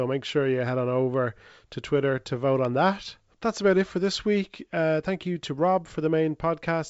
make sure you head on over to Twitter to vote on that. That's about it for this week. Uh, thank you to Rob for the main podcast